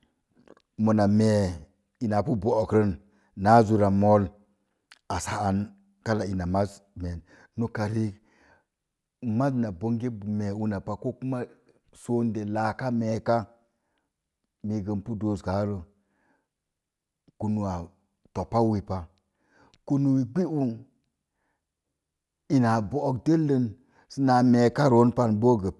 Mona mee ina a pi bo'ok rə naa zur mool asa an kala in maja nok rik maza na bongə mee una pa ko kuma soinde laaka meek mee n pu doo sə kaa rə ku nuu a to pai we pa pi gbəuu. ina book delle sə mee ka pi roo pan gə